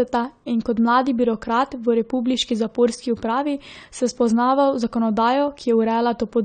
in kot mladi birokrat v republiški zaporski upravi sem spoznaval zakonodajo, ki je urejala to